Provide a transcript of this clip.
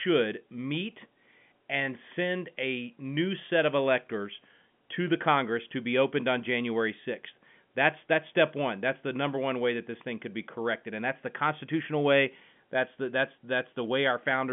should meet and send a new set of electors to the Congress to be opened on January 6th. That's that's step one. That's the number one way that this thing could be corrected, and that's the constitutional way. That's the that's that's the way our founders